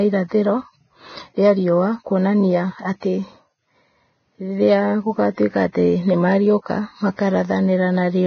irathĩro rĩa riũa kũonania atĩ rĩrĩa gũgatũĩka atĩ nĩmariũka makarathanĩra na